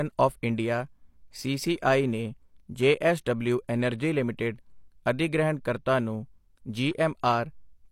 of India CCI ਨੇ JSW energy limited ਅਧਿਗ੍ਰਹਿਣਕਰਤਾ ਨੂੰ ਜੀਐੱਮਆਰ